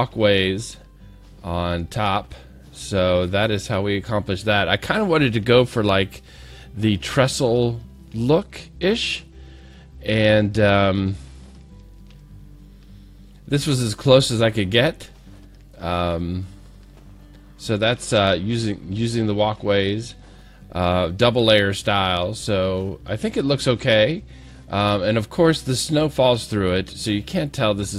walkways on top so that is how we accomplished that. I kind of wanted to go for like the trestle look-ish. And um, this was as close as I could get. Um, so that's uh, using, using the walkways, uh, double layer style. So I think it looks okay. Um, and of course the snow falls through it, so you can't tell this is